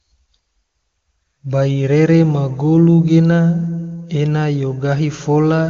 Bairere ma golu gena, ena yo gahi fola